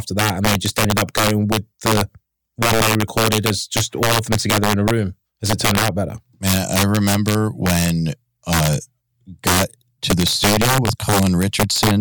after that and they just ended up going with the one they recorded as just all of them together in a room has it turned out better? Man, I remember when uh got to the studio with Colin Richardson